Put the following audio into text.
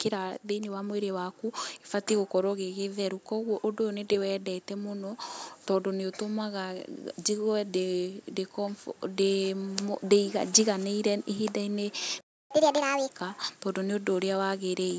thĩiniĩ wa mwĩrĩ waku, gĩbatiĩ gũkorwo gĩ gĩtheru. Kogwo ũndũ ũyũ nĩndĩwendete mũno tondũ nĩũtũmaga njigwe ndĩ, ndĩ comfortable, ndĩ, njiganĩire ihinda-inĩ rĩrĩa ndĩrawĩka tondũ nĩ ũndũ ũrĩa wagĩrĩire.